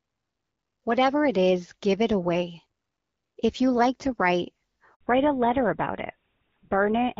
Whatever it is, give it away. If you like to write, write a letter about it, burn it,